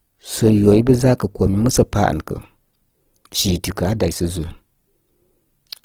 sə yo i bə zakə kome musə pa an kə'a siti kə aa daysə zúl,